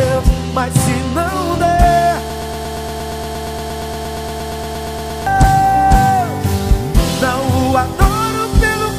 Mas se não der,